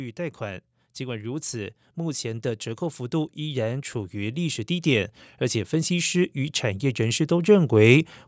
率贷款。尽管如此，目前的折扣幅度依然处于历史低点，而且分析师与产业人士都认为，